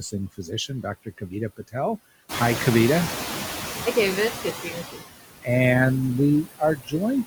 physician, Dr. Kavita Patel. Hi, Kavita. Hi, David. Good to be with you. And we are joined